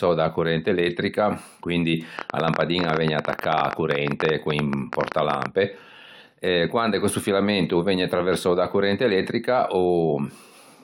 da-a corrente elettrica, quindi a lampadiña a vëgne attaccâ a-a corrente con un portalampe eh quande questo filamento o vëgne attraversou dâ corrente elettrica o